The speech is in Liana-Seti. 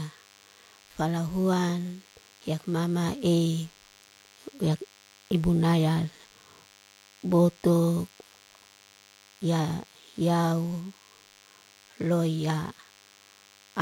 falahuan yakmamae yak ibunaya botuk ya yao loy ya